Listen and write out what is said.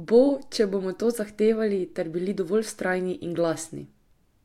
Bo, če bomo to zahtevali ter bili dovolj vztrajni in glasni.